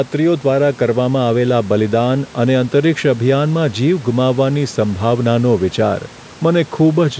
દ્વારા કરવામાં આવેલા બલિદાન અને અંતરિક્ષ અભિયાનમાં જીવ ગુમાવવાની સંભાવનાનો વિચાર, મને ખૂબ જ